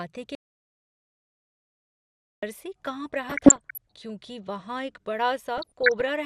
के डर से कांप रहा था क्योंकि वहाँ एक बड़ा सा कोबरा